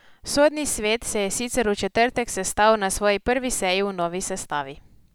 Sodni svet se je sicer v četrtek sestal na svoji prvi seji v novi sestavi.